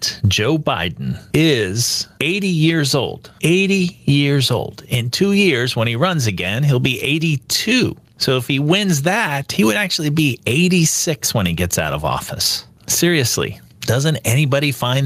Joe Biden, is 80 years old. 80 years old. In 2 years when he runs again, he'll be 82. So if he wins that, he would actually be 86 when he gets out of office. Seriously, doesn't anybody find